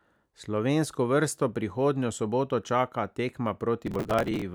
Slovensko vrsto prihodnjo soboto čaka tekma proti Bolgariji